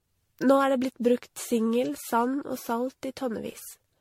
Nå er det blitt brukt singel, sand og salt i tonnevis.